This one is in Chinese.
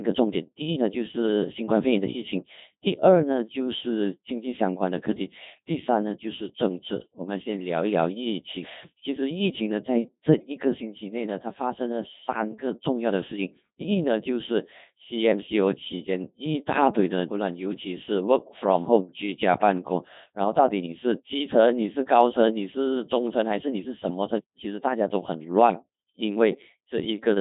个重点。第一呢，就是新冠肺炎的疫情；第二呢，就是经济相关的课题；第三呢，就是政治。我们先聊一聊疫情。其实疫情呢，在这一个星期内呢，它发生了三个重要的事情。第一呢，就是 CMCO 期间一大堆的混乱，尤其是 work from home 居家办公。然后到底你是基层，你是高层，你是中层，还是你是什么层？其实大家都很乱，因为。这一个的